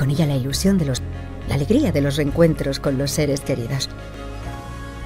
con ella la ilusión de los la alegría de los reencuentros con los seres queridos.